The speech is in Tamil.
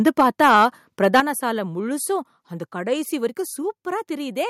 இருந்து பார்த்தா, பிரதான சால முழுசும், அந்தக் கடைசி வரைக்கும் சூப்பரா தெரியுதே...